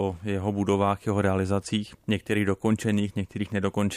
jeho budovách, jeho realizacích, některých dokončených, některých nedokončených.